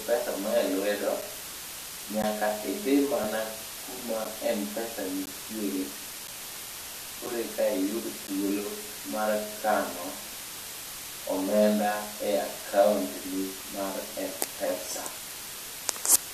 pesa maelwedo, nyaka idhi mana kuma M-pesa nitiere. Korka iyud thuolo mar kano omenda e akaontni mar M-pesa.